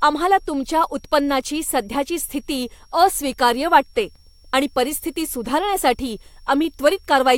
आम्हाला तुमच्या उत्पन्नाची सध्याची स्थिती अस्वीकार्य वाटते आणि परिस्थिती सुधारण्यासाठी आम्ही त्वरीत कारवाईची